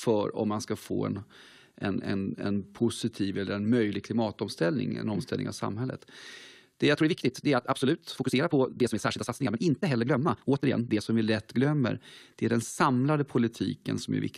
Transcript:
för om man ska få en en, en, en positiv eller en möjlig klimatomställning, en omställning av samhället. Det jag tror är viktigt det är att absolut fokusera på det som är särskilda satsningar men inte heller glömma, återigen, det som vi lätt glömmer. Det är den samlade politiken som är